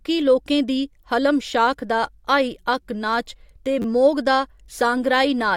cookie लोकें दी हलम शाख दा हाई हक्क नाच ते मोग दा सांगराई